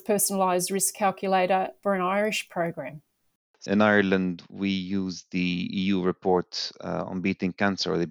personalised risk calculator for an Irish program? In Ireland, we use the EU report uh, on beating cancer or the